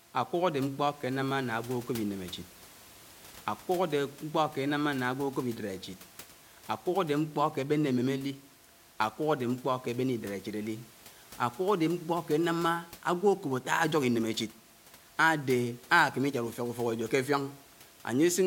Ákúk ádé mkpó áké ánámá ná ágwò ákòk ínéméebíd, ákùk ádé mkpó áké ánám ná ágwò ákòk ídáéchíd, ákúk ádé mkpó áké abénè émém álí, ákúk ádé mkpó áké ábéné ídáéchíd álí, ákúk ádé mkpó ákè ánámá ágwó ákób átáá ákók ínéméchíd, ádé ákémí úfókéjó ké áffíóñ, áyésín